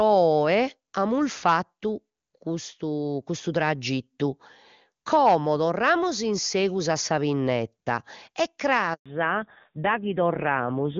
oe amus fattu custu custu tragittu, como torramus insegus a sa pinnetta e cras daghi torramus